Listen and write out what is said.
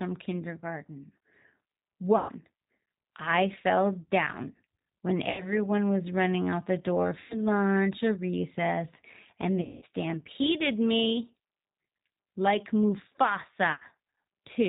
from kindergarten. One, I fell down when everyone was running out the door for lunch or recess, and stampeded me like Mufasa. Two,